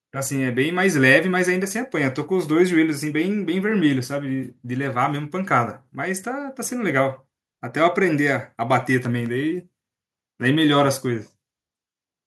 Então, assim, é bem mais leve, mas ainda assim apanha. Tô com os dois joelhos, assim, bem, bem vermelhos, sabe? De, de levar mesmo pancada. Mas tá, tá sendo legal. Até eu aprender a, a bater também, daí, daí melhora as coisas.